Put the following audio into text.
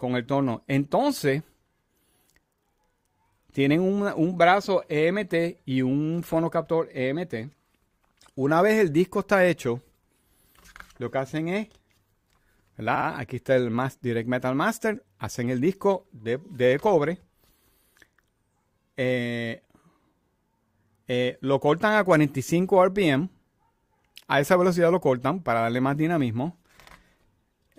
con el tono. Entonces, tienen un, brazo EMT y un fonocaptor EMT. Una vez el disco está hecho, lo que hacen es, ¿verdad? Aquí está el Direct Metal Master, hacen el disco de, cobre, eh, eh, lo cortan a 45 RPM, a esa velocidad lo cortan para darle más dinamismo.